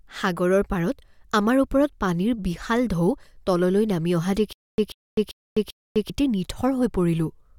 সাগৰৰ পাৰত আমাৰ ওপৰত পানীৰ বিশাল ঢৌ তললৈ নামি অহা দেখি ঠাইতে নিথৰ হৈ পৰিলোঁ৷